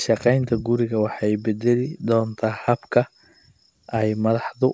shaqaynta guriga waxa ay bedeli doontaa habka ay madaxdu